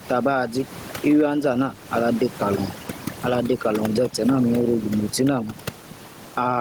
taba-azi iwia zi ana alah adekalong ze-tie namem nu-ru iju mostie namem